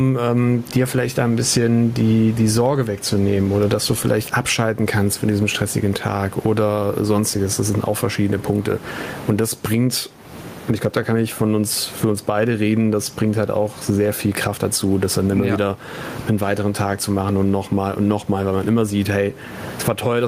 ähm, dir vielleicht ein bisschen die, die Sorge wegzunehmen oder dass du vielleicht abschalten kannst von diesem stressigen Tag oder sonstiges. Das sind auch verschiedene Punkte. Und das bringt, und ich glaube, da kann ich von uns, für uns beide reden, das bringt halt auch sehr viel Kraft dazu, das dann immer ja. wieder einen weiteren Tag zu machen und nochmal und nochmal, weil man immer sieht, hey, es war toll, dass